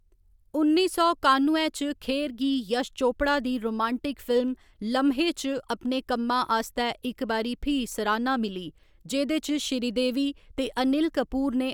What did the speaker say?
उन्नी सौ कानुए च खेर गी यश चोपड़ा दी रोमांटक फिल्म लम्हे च अपने कम्मा आस्तै इक बारी फ्ही सराह्‌ना मिली, जेह्‌‌‌दे च श्रीदेवी ते अनिल कपूर ने